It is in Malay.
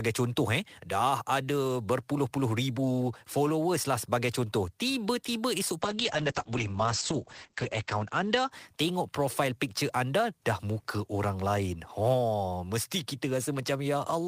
contoh eh dah ada berpuluh-puluh ribu followers lah sebagai contoh tiba-tiba esok pagi anda tak boleh masuk ke akaun anda tengok profile picture anda dah muka orang lain ha oh, mesti kita rasa macam ya